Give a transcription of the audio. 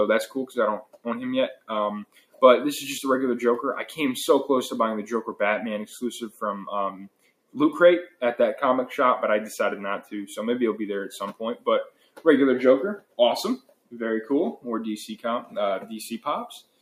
that's cool because I don't own him yet. Um, but this is just a regular Joker. I came so close to buying the Joker Batman exclusive from um, Loot Crate at that comic shop, but I decided not to. So maybe it'll be there at some point. But regular Joker, awesome, very cool. More DC comp, uh, DC pops,